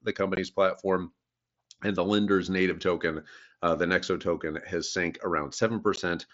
the company's platform, and the lender's native token, uh, the Nexo token, has sank around seven percent